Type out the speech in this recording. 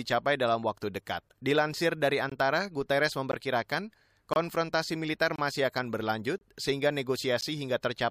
dicapai dalam waktu dekat. Dilansir dari Antara, Guterres memperkirakan konfrontasi militer masih akan berlanjut sehingga negosiasi hingga tercapainya